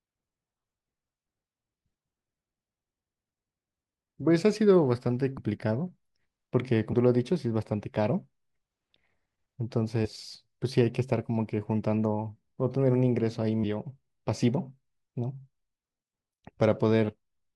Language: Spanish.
pues ha sido bastante complicado, porque como tú lo has dicho, sí es bastante caro. Entonces, pues sí hay que estar como que juntando o tener un ingreso ahí medio pasivo, ¿no? Para poder